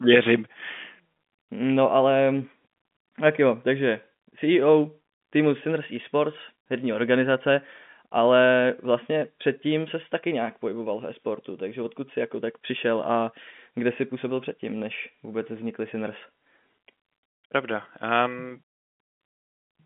Věřím. No ale, tak jo, takže CEO týmu Sinners Esports, herní organizace, ale vlastně předtím se taky nějak pohyboval v esportu, takže odkud si jako tak přišel a kde si působil předtím, než vůbec vznikly Sinners? Pravda. Um,